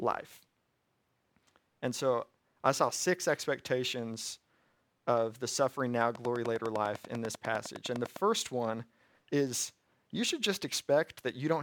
life? And so, I saw six expectations of the suffering now, glory later life in this passage. And the first one is you should just expect that you don't